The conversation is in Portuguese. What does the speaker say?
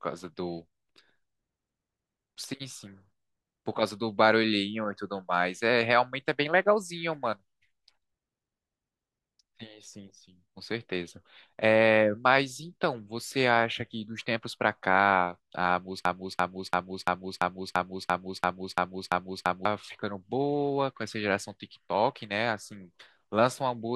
causa do. Sim, sim. Por causa do barulhinho e tudo mais. É, realmente é bem legalzinho, mano. Sim, sim, sim. Com certeza. É, mas então, você acha que dos tempos pra cá, a música tá ficando boa com essa geração TikTok, né? Assim, lança uma música